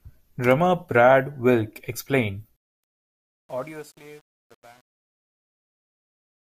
Drummer Brad Wilk explained: "Audioslave the band has arrived.